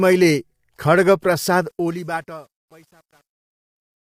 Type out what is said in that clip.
मैले खढग् प्रसाद ओलीबाट पैसा प्राप्त गरेको छु?